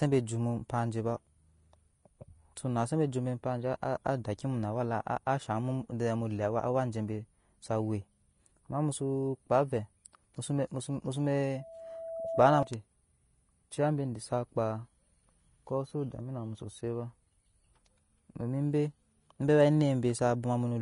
jut mu panjeba musu ko naa sebe jut mu panje wa dakki mu na awa lan ashan mu lee awajebeya wa amek musu kpa vɛɛ suwa ende be za kpaa kɔ su dami namu sosai ba domin be bewe anet be bwama mu no